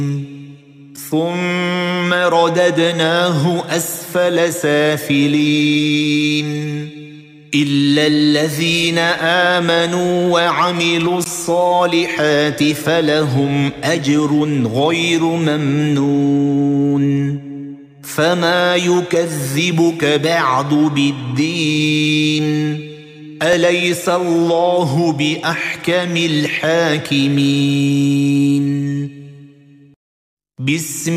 ثم رددناه أسفل سافلين إلا الذين آمنوا وعملوا الصالحات فلهم أجر غير ممنون فما يكذبك بعد بالدين أليس الله بأحكم الحاكمين بسم